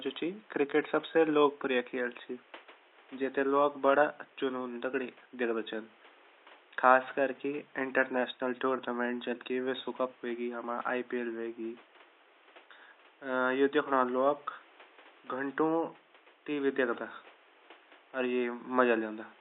जु ची क्रिकेट सबसे लोकप्रिय खेल ची जेते लवोग बड़ा जूनून दगडी देख्दा छिन ख़ास कर की इंटरनेशनल टूर्नामेंट जन की विश्व कप वेगि हमा आई-पी एल वेगि यूँ देखंडो लवोग घंटो टी वि देख्दा ार येगु मजा ल्यांदा।